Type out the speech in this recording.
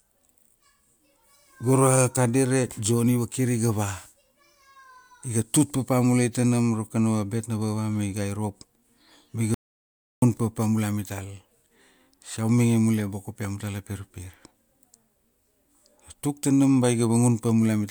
gora kadere Johni vakiri iga va. Iga tut papa mule tanam ra, kana bed na vava ma iga irop ma iga vangun papa mule amital. Is iau mainge mule boko pi amutala pirpir. Tuk tanam ba iga vangun pa mule amital,